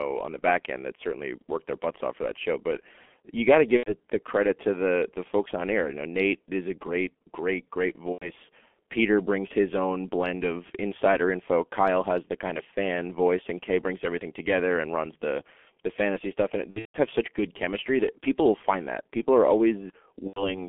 know on the back end that certainly worked their butts off for that show. But you got to give the, the credit to the the folks on air. You know, Nate is a great, great, great voice. Peter brings his own blend of insider info. Kyle has the kind of fan voice, and Kay brings everything together and runs the the fantasy stuff. And they just have such good chemistry that people find that people are always willing